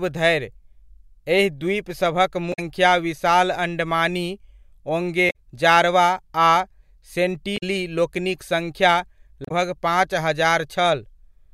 धरि, एहि द्वीपसभक जनसङ्ख्या विशाल अण्डमानी, ओँगे, जारवा आ सेन्टीनेलीलोकनिक सङ्ख्या लगभग पॉंच हजार छल।